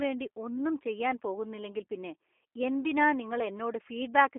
ഒന്നും ചെയ്യാൻ പോകുന്നില്ലെങ്കിൽ പിന്നെ എന്തിനാ നിങ്ങൾ എന്നോട് ഫീഡ്ബാക്ക്